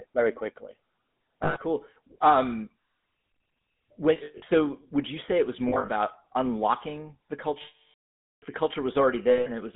very quickly. That's cool. Um, when, so would you say it was more about unlocking the culture? the culture was already there and it was